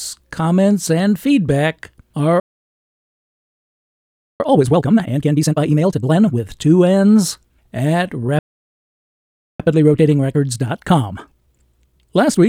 comments, and feedback are always welcome and can be sent by email to Glenn with two N's at rapidlyrotatingrecords.com. Last week